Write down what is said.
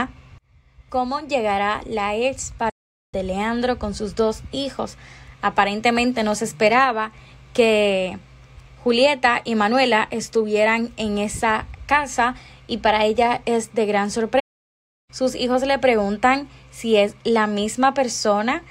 cómo llegará la ex de Leandro con sus dos hijos. Aparentemente no se esperaba que Julieta y Manuela estuvieran en esa casa y para ella es de gran sorpresa. Sus hijos le preguntan si es la misma persona